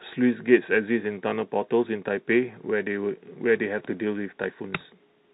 sluice gates exist in tunnel portals in Taipei where they would where they have to deal with typhoons